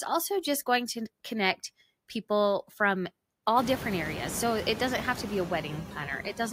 also just going to connect people from all different areas. So it doesn't have to be a wedding planner. It doesn't